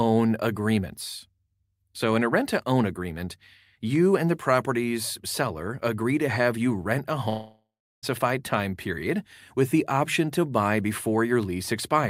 own agreements. So, in a rent to own agreement, you and the property's seller agree to have you rent a home specified time period with the option to buy before your lease expires.